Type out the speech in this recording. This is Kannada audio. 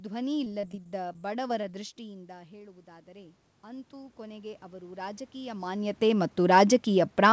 ಧ್ವನಿಯಿಲ್ಲದಿದ್ದ ಬಡವರ ದೃಷ್ಟಿಯಿಂದ ಹೇಳುವುದಾದರೆ, ಅಂತೂ ಕೊನೆಗೆ ಅವರು ರಾಜಕೀಯ ಮಾನ್ಯತೆ ಮತ್ತು ರಾಜಕೀಯ